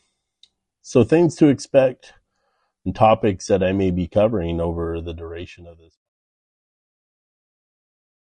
So, things to expect and topics that I may be covering over the duration of this podcast, um, you